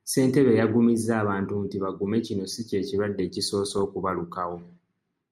Ssentebe yagumizza abantu nti bagume kino si ky'ekirwadde ekisoose okubalukawo.